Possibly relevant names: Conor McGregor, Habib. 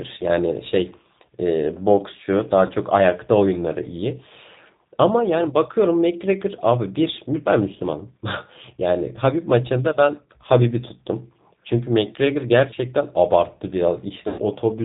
yani şey e, boksçu daha çok ayakta oyunları iyi. Ama yani bakıyorum McGregor abi bir mü- ben Müslümanım. Yani Habib maçında ben Habib'i tuttum. Çünkü McGregor gerçekten abarttı biraz. İşte